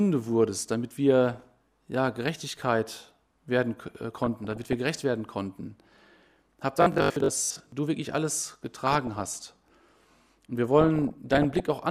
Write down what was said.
Sünde wurdest, damit wir ja, Gerechtigkeit werden äh, konnten, damit wir gerecht werden konnten. Hab Dank dafür, dass du wirklich alles getragen hast. Und wir wollen deinen Blick auch